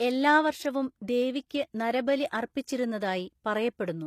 എല്ലാ വർഷവും ദേവിക്ക് നരബലി അർപ്പിച്ചിരുന്നതായി പറയപ്പെടുന്നു.